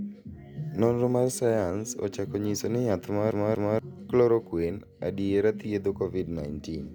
nonro mar sayans ochako nyiso ni yath mar chloroquine adiera thiedho Kovid 19.